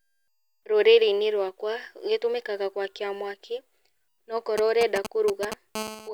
rũrirĩinĩ rwakwa, gĩtũmĩkaga gwakia mwaki, na okorwo ũrenda kũruga,